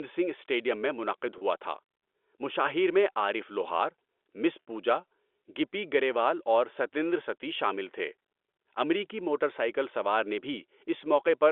Singh stadium میں منعقد ہوا تھا۔ مشاہیر میں عارف لوہار، مس پوجا، گِپی گریوال اور ستیندر ستی شامل تھے۔ امریکی موٹر سائیکل سوار نے بھی اس موقع پر